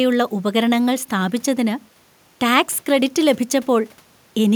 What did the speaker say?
ഉപകരണങ്ങൾ സ്ഥാപിച്ചതിന് tax credit ലഭിച്ചപ്പോൾ